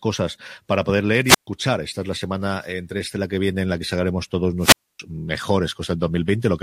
cosas para poder leer escuchar. Esta es la semana entre esta la que viene en la que sacaremos todos mejores cosas del 2020, lo que